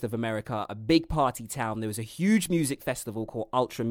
of America, a big party town. There was a huge music festival called Ultra